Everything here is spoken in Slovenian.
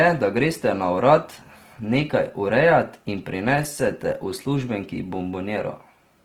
da greste na urad nekaj urejat in prinesete uslužbenki bonboniero.